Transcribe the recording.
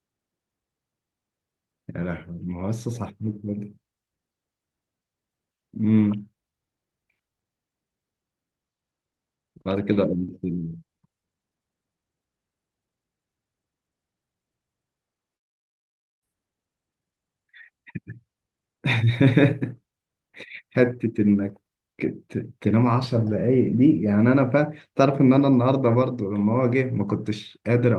يا لهوي ما هو لسه صاحبي امم بعد كده قمت حتة إنك ت- تنام عشر دقايق دي يعني أنا فا تعرف إن أنا النهاردة برضو لما هو جه ما كنتش قادر